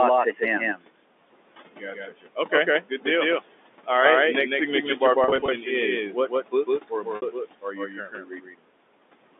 lot to hymns. Gotcha. Okay, good deal. All right. Next signature bar question is: What book or books are you currently reading?